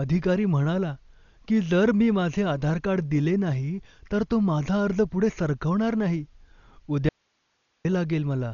अधिकारी म्हणाला की जर मी माझे आधार कार्ड दिले नाही तर तो माझा अर्ज पुढे सरकवणार नाही. उद्या लागेल मला.